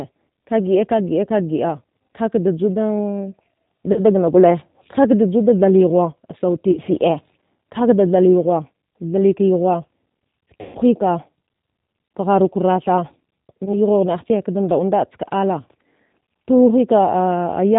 che ka gila, ka gi'a-ka gi'a ka ka da ju degna gule ka ka da ju thal yogha a sau till fi'a, ka ka da thal yogha ke tha da thal yogha, tuhi ka pegharu ka ratha an yoghe nan che fida da'u da chka alla, tuhi ka ya